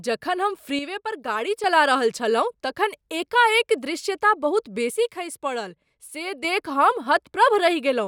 जखन हम फ्रीवे पर गाड़ी चला रहल छलहुँ तखन एकाएक दृश्यता बहुत बेसी खसि पड़ल से देखि हम हतप्रभ रहि गेलहुँ।